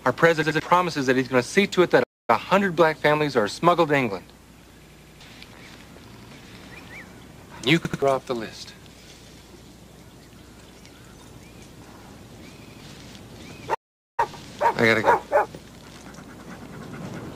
our president promises that he's going to see to it that 100 black families are smuggled to England. You can draw up the list. I gotta go.